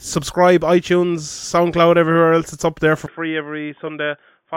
Subscribe, iTunes, SoundCloud, everywhere else. It's up there for free every Sunday. Follow